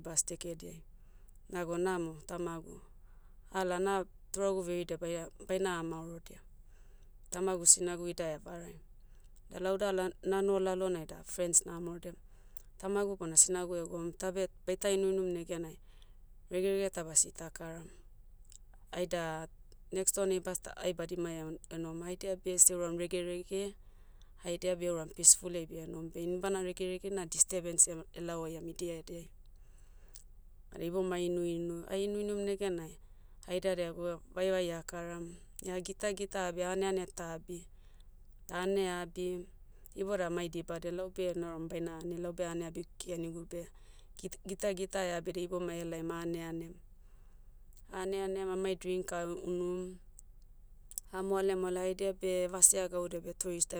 neighbours dekediai. Nago namo, tamagu. Ala na, turagu veridia baia- baina amaorodia. Tamagu sinagu ida evareai. Da lauda la- nano lalonai da frens namaorodia, tamagu bona sinagu egoum tabe baita inuinum negeda ai badimai enom nai, regerege ta basi takara. Aida, next door neighbours da ai badimai an- enom. Haidia beh suram regerege, haidia beh euram peaceful'iai bienom beh inibana regerege na disturbance eh- elaoaiam idia ediai. Ada ibouma ainuinu, ainuinum negenai, haida degwe, vaivai akaram. Ia gita gita abia aneane aita abi. Da ane abim, iboda mai dibadia laube nauram baina ane laube aneabi kenigu beh, git- gita gita eabia da ibomai aleaim aneanem. Aneanem amai drink ah, unum. Ah moale moale haidia beh hevasea gaudia betoreis da